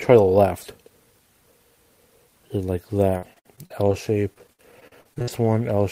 to try the left. Just like that. L shape. This one, L